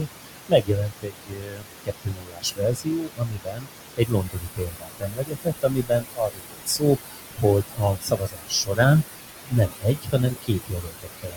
megjelent egy 2 0 verzió, amiben egy londoni példát emlegetett, amiben arról volt szó, hogy a szavazás során nem egy, hanem két jelöltet